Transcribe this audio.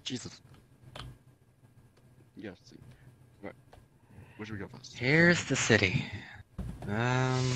Jesus. Yeah, Right. Where should we go first? Here's the city. Um.